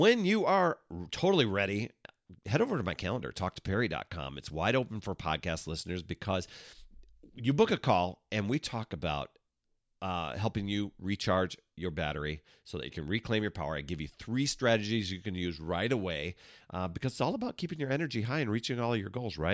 when you are totally ready, head over to my calendar, talktoperry.com. It's wide open for podcast listeners because you book a call and we talk about uh, helping you recharge your battery so that you can reclaim your power. I give you three strategies you can use right away uh, because it's all about keeping your energy high and reaching all your goals, right?